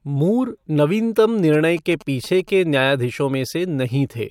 मूर नवीनतम निर्णय के पीछे के न्यायाधीशों में से नहीं थे।